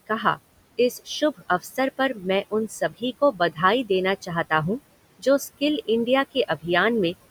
कहा, इस शुभ अवसर पर मैं उन सभी को बधाई देना चाहता हूँ जो स्किल इंडिया के अभियान में